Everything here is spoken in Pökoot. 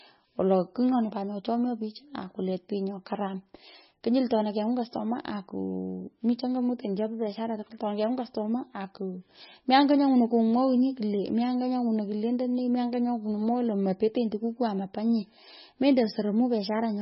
wolo kigh nyoni pat nye chomyogh pich ako let pich nyo karam. nyil atona kengwyn customer akuu mi chopo biashara tukwol atona kengwun customer ku. mi anya nyo ngwunei kumwoghinyi kwulee. mi anya nyo mywonyi kuletenee mi anya nyo ngwono mwoghoi lo mopetenye tukukuu amo pa nyee mendo soromuu biashara